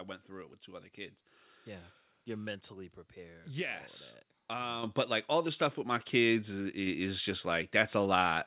went through it with two other kids. Yeah. You're mentally prepared. Yes. Um, but like all the stuff with my kids is, is just like, that's a lot.